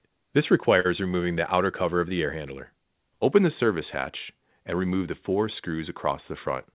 This requires removing the outer cover of the air handler. Open the service hatch and remove the four screws across the front